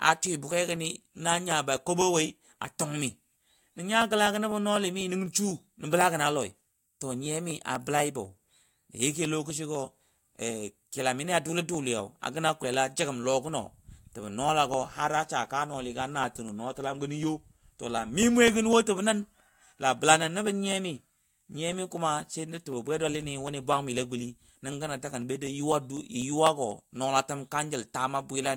na swi buge gani, na nya ba a tungmɨ, nɔ ny gəla gə nəba nALɨ mɨ, nə nya gala gə nəbə nALɨ mɨ nəngən su nə bələ gənə Loi nyɨ Yamɨ abəlaibo kilamɨ niya doLi doLi yo, a gəria kwele jə gəm Lo gə no təbə nwala go asaa kaa nALiga naa təno. NA təlam gəni Yo, Mi mwe gən wo təbə nən. Laa bələ nən nə bə nyiyamɨ, nyi yamɨ təb bwe dwaLi nɨ wuni bwangami, le gulɨ, nən gənə tənə təgən bə dow yuwa "du" yuwa go, nALaɨəm kan jəL taama bwaiLa